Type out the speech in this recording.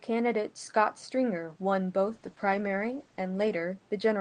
candidate Scott Stringer won both the primary and later the general